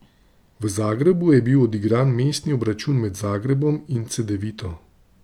V Zagrebu je bil odigran mestni obračun med Zagrebom in Cedevito.